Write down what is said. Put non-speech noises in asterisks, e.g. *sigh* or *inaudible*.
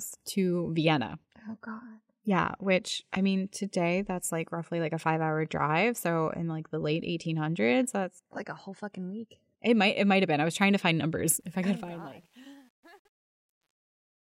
to Vienna. Oh God. Yeah, which I mean today that's like roughly like a five hour drive. So in like the late 1800s, that's like a whole fucking week. It might it might have been. I was trying to find numbers if I could oh, find God. like *laughs* stats on that, but